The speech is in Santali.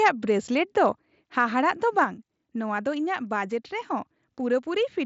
ᱨᱮᱭᱟᱜ ᱵᱨᱮᱥᱞᱮᱴ ᱫᱚ ᱦᱟᱦᱟᱲᱟᱜ ᱫᱚ ᱵᱟᱝ, ᱱᱚᱶᱟ ᱫᱚ ᱤᱧᱟᱹᱜ ᱵᱟᱡᱮᱴ ᱨᱮᱦᱚᱸ ᱯᱩᱨᱟᱹ ᱯᱩᱨᱤᱭ